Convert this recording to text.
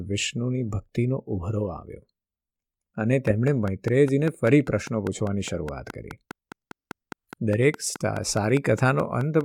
વિષ્ણુની ભક્તિનો ઉભરો આવ્યો અને તેમણે મૈત્રેયજીને ફરી પ્રશ્નો પૂછવાની શરૂઆત કરી દરેક સારી કથાનો અંત